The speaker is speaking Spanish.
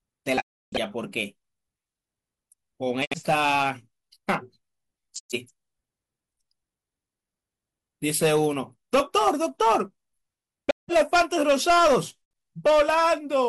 de la silla porque con esta... Ja, sí, dice uno. Doctor, doctor, veo elefantes rosados volando.